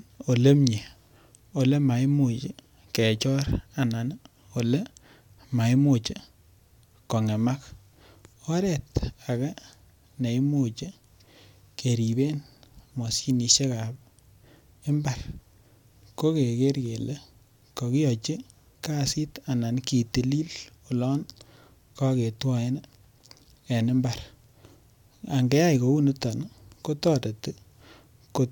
olemie olemakimuch kechor anan nii olemaimuch kongemak. oret age neimuch keriben moshinishekab imbar ko keker kele kokiyochi imbar kasit anan kitilil olon koketwoen en imbar. angeyai kouniton kotoreti